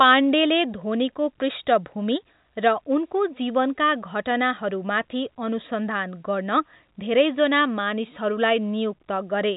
पाण्डेले धोनीको पृष्ठभूमि र उनको जीवनका घटनाहरूमाथि अनुसन्धान गर्न धेरैजना मानिसहरूलाई नियुक्त गरे।